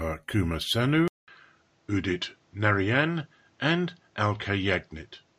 are Kumar Sanu, Udit Narayan and Alka Yagnik.